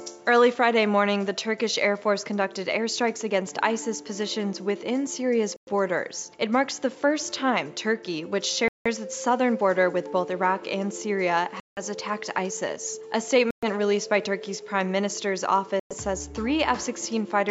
Early Friday morning, the Turkish Air Force conducted airstrikes against ISIS positions within Syria's borders. It marks the first time Turkey, which shares its southern border with both Iraq and Syria, has attacked ISIS. A statement released by Turkey's Prime Minister's office says three F 16 fighter